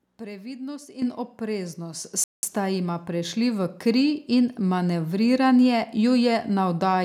Previdnost in opreznost sta jima prešli v kri in manevriranje ju je navdajalo